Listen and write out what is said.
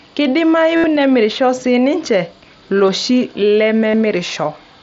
Keidimayu nemirisho siininche loshi lememirisho.